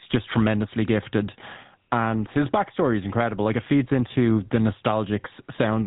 He's just tremendously gifted. And his backstory is incredible. Like it feeds into the nostalgic sound